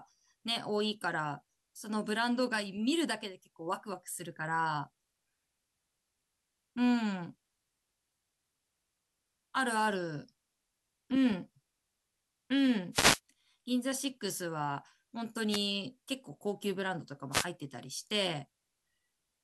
ね、多いから、そのブランドが見るだけで結構ワクワクするから、うん、あるある。うん、うん。銀座シックスは、本当に結構高級ブランドとかも入ってたりして、